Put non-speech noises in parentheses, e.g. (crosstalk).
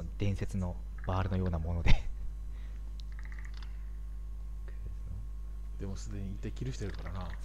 の伝説のバールのようなもので (laughs) でもすでに一体切るしてるからな